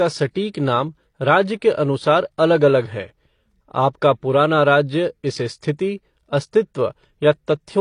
का सटीक नाम राज्य के अनुसार अलग अलग हैं, आपका पुराना राज्य इसे स्थिति, अस्तित्व या तथ्यों